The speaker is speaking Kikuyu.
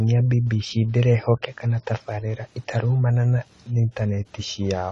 ya BBC ndĩrehokeka na tabarĩra ĩtaraumana na intaneti ciayo